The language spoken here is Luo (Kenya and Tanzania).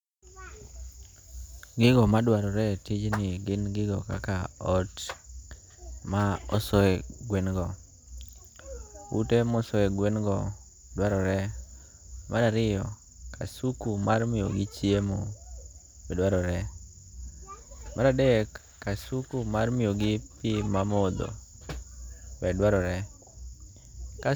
Gigo madwarore e tijni gin gigo kaka ot ma osoye gwen go. Ute mosoye gwen go dwarore. Mar ariyo kasuku mar miyogi chiemo be dwarore. Mara dek, kasuku mar miyogi pi mar modho be dwarore.